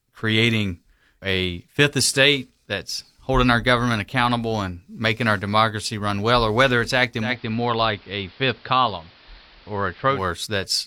creating a fifth estate that's holding our government accountable and making our democracy run well, or whether it's acting more like a fifth column or a Trojan horse that's